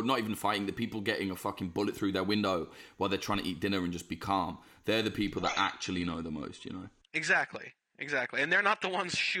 not even fighting, the people getting a fucking bullet through their window while they're trying to eat dinner and just be calm. They're the people that actually know the most. You know. Exactly. Exactly. And they're not the ones shooting